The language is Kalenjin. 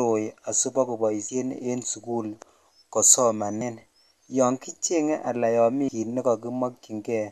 koroi asibakoboishen en sukul kosomanen yon kicheng ala yon miten kit nekokimokyin kei